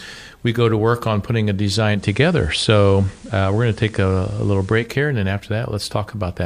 we go to work on putting a design together. So uh, we're going to take a, a little break here, and then after that, let's talk about that